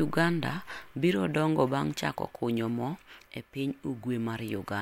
Uganda biro dongo bang' chako kunyo mo e piny ugwe mar